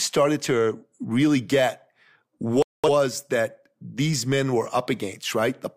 started to really get what was that these men were up against, right? The